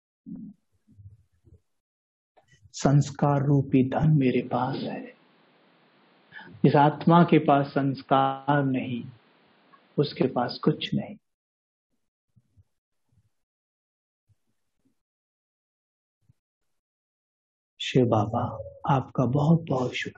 संस्कार रूपी धन मेरे पास है इस आत्मा के पास संस्कार नहीं उसके पास कुछ नहीं शिव बाबा आपका बहुत बहुत